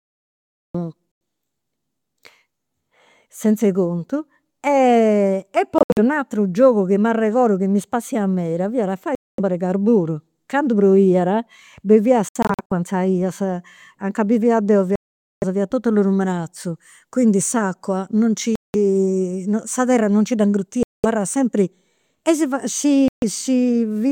senz'e contu. Poi u' ateru giogu chi m'arregodu chi mi spassiat meda fiat a fai bombas de carburu. Candu proiat fiat s'acua in sa 'ia, sa a ca bivia deu, via fiat totu ludu manatzu, quindi s'acua non nci sa terra non nci dda ingurtiat, abarrat sempri, e si si fadiat, si